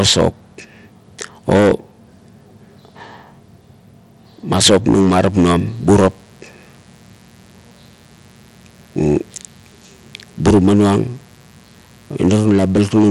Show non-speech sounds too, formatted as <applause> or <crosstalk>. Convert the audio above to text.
o sop o masopnung marap nuam burap <hesitation> buruma nuang, inar nula a balak nung